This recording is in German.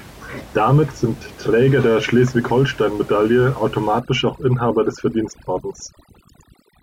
Damit sind Träger der Schleswig-Holstein-Medaille automatisch auch Inhaber des Verdienstordens.